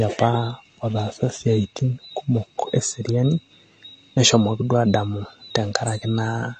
apa otaasa isiatin kumok eseriani, neshomoki duo aadamu tenkaraki